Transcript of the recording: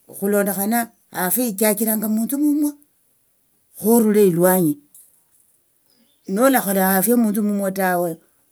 okhulondokhana afia ichachiranga munthu mumwo khorule ilwanyi nolakhola afia munthu mumwo